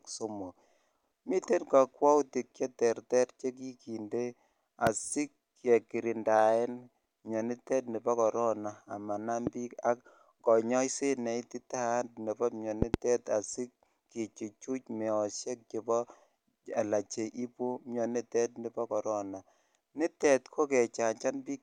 miten kakwautiik cheterter chekikindee asikekirindaee asikichuch